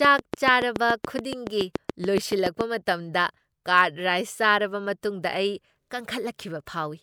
ꯆꯥꯛ ꯆꯥꯔꯕ ꯈꯨꯗꯤꯡꯒꯤ ꯂꯣꯏꯁꯤꯜꯂꯛꯄ ꯃꯇꯝꯗ ꯀꯔ꯭ꯗ ꯔꯥꯏꯁ ꯆꯥꯔꯕ ꯃꯇꯨꯡꯗ ꯑꯩ ꯀꯟꯈꯠꯂꯛꯈꯤꯕ ꯐꯥꯎꯏ ꯫